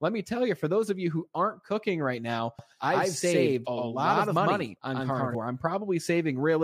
let me tell you, for those of you who aren't cooking right now, I've saved a lot of money on carnivore. I'm probably saving